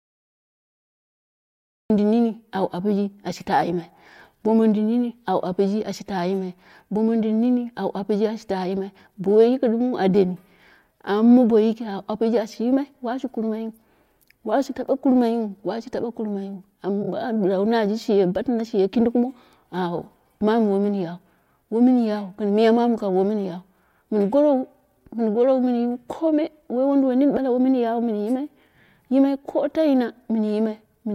mondin nini, au apiyi ashi ta yimai, bo mondin nini au apiji ashita yimai, bo mono nini au apiji ashita yimai bo woi yiki dimwu a deni, amma bo yiki au apiji ashi yimai washi kurmai washi taba kurmai wu, washi taba kurmaiu, amma ambo nbanji shiye batina, shiye kinda kumo, auwo, mamu wo miu yau wo min yau, muye mamu kan wamin yau, mɨn gorowu, min gorowu mɨn yiwu komai, wai dunduwai nini wamin yau, min yimai, mu